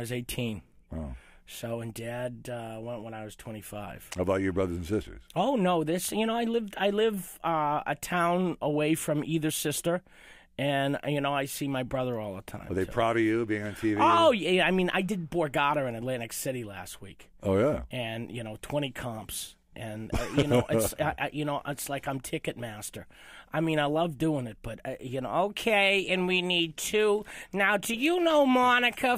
was 18. Oh. So, and dad uh, went when I was 25. How about your brothers and sisters? Oh, no. This, you know, I lived, I live uh, a town away from either sister. And uh, you know, I see my brother all the time. Are they so. proud of you being on TV? Oh yeah, I mean, I did Borgata in Atlantic City last week. Oh yeah, and you know, twenty comps and uh, you know it's I, I, you know it's like I'm Ticketmaster. I mean, I love doing it, but uh, you know, okay, and we need two now. Do you know Monica